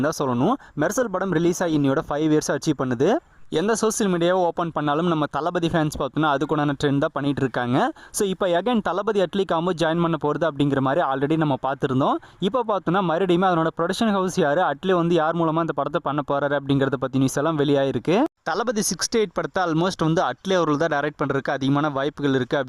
தான் சொல்லணும் மெர்சல் படம் ரிலீஸ் ஆகி இன்னையோட ஃபைவ் இயர்ஸ் அச்சீவ் பண்ணுது எந்த சோசியல் மீடியாவை ஓப்பன் பண்ணாலும் நம்ம தளபதி ஃபேன்ஸ் பார்த்தோன்னா அதுக்குண்டான ட்ரெண்ட் தான் பண்ணிகிட்டு இருக்காங்க ஸோ இப்போ again Thalapathy Atlee combo join பண்ண போகிறது அப்படிங்கிற மாதிரி ஆல்ரெடி நம்ம பார்த்துருந்தோம் இப்போ பார்த்தோன்னா மறுபடியும் அதனோட ப்ரொடக்ஷன் ஹவுஸ் யார் அட்லி வந்து யார் மூலமாக அந்த படத்தை பண்ண போகிறாரு அப்படிங்கிறத பற்றி நியூஸ் எல்லாம் வெளியாயிருக்கு தளபதி சிக்ஸ்டி எயிட் படத்தை ஆல்மோஸ்ட் வந்து அட்லி அவர்கள் தான் டைரக்ட் பண்ணுறதுக்கு அதிகமான வாய்ப்புகள் இருக்குது